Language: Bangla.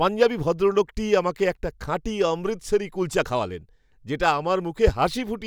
পাঞ্জাবি ভদ্রলোকটি আমাকে একটা খাঁটি অমৃতসারি কুলচা খাওয়ালেন, যেটা আমার মুখে হাসি